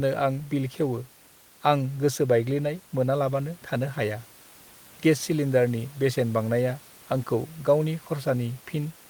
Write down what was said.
आं बिल खेवो, आं गोसो बायग्लिनाय मोनालाबानो थानो हाया। गेस सिलिन्डारनि बेसेन बांनाया आंखौ गावनि खरसाखौ फिन